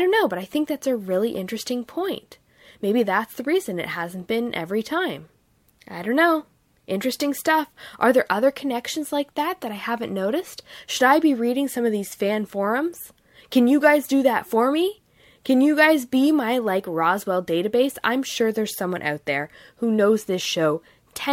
don't know, but I think that's a really interesting point. Maybe that's the reason it hasn't been every time. I don't know. Interesting stuff. Are there other connections like that that I haven't noticed? Should I be reading some of these fan forums? Can you guys do that for me? Can you guys be my like Roswell database? I'm sure there's someone out there who knows this show 10